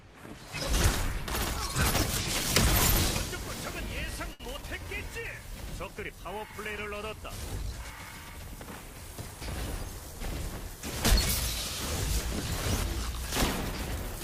적들이 파워 플레이를 얻었다.